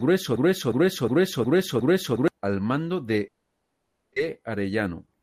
grueso al mando de de Arellano.